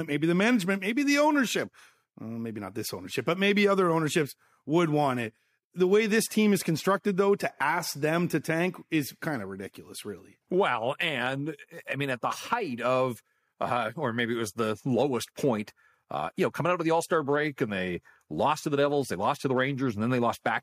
it. Maybe the management. Maybe the ownership. Uh, maybe not this ownership, but maybe other ownerships would want it. The way this team is constructed, though, to ask them to tank is kind of ridiculous, really. Well, and I mean, at the height of, uh, or maybe it was the lowest point uh, you know, coming out of the All Star break and they lost to the Devils, they lost to the Rangers, and then they lost back